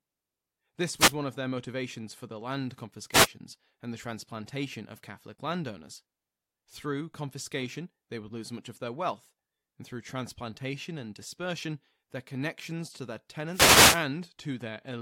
this was one of their motivations for the land confiscations and the transplantation of Catholic landowners. Through confiscation, they would lose much of their wealth, and through transplantation and dispersion, their connections to their tenants and to their